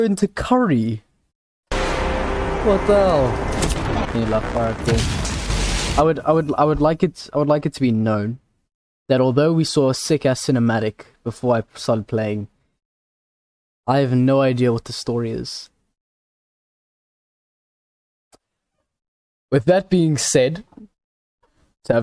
to curry. What the hell? Any luck, Oracle? I would, I would, I would like it. I would like it to be known that although we saw a sick ass cinematic before I started playing, I have no idea what the story is. With that being said, let's